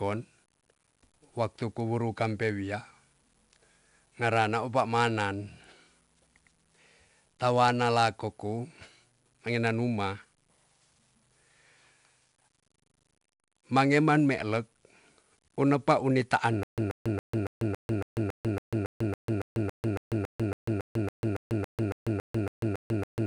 waktu kuwuru kampe wia narana epa manan tawana lako ku mengena numa. mangeman me elek unepa unita ana